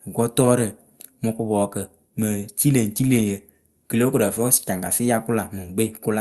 gɔtɔɔrǝ mɨ kɨpɔɔkǝ mɨ cileŋcileŋyǝ. kɨlo korǝfɨ caŋkasɩ yakʊla ŋwɨŋkpe kʊla